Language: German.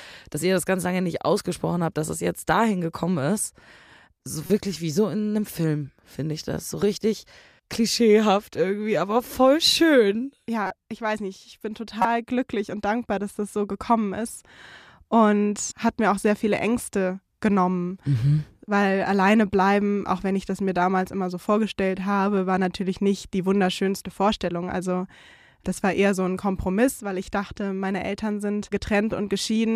dass ihr das ganz lange nicht ausgesprochen habt, dass es jetzt dahin gekommen ist. So wirklich wie so in einem Film, finde ich das. So richtig klischeehaft irgendwie, aber voll schön. Ja, ich weiß nicht, ich bin total glücklich und dankbar, dass das so gekommen ist und hat mir auch sehr viele Ängste genommen. Mhm weil alleine bleiben, auch wenn ich das mir damals immer so vorgestellt habe, war natürlich nicht die wunderschönste Vorstellung. Also das war eher so ein Kompromiss, weil ich dachte, meine Eltern sind getrennt und geschieden